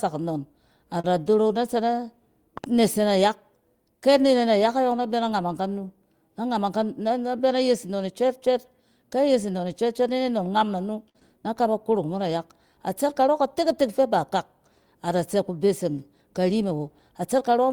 nnon. A da doro na tsɛ na nesek nayak. Kyɛ ane nana yak e yͻng na bɛ na ngamang kanu, na ngamang kan-nɛ bɛ na yes nnon e cwɛt cwɛt. Ke yes nnon cwɛt ni ni non e ngam na nu na kaba korok mo nayak. Atsɛt karͻ katek-katek fɛ da akak ada tsɛ ku beseng kari me wo. A tsɛt karͻng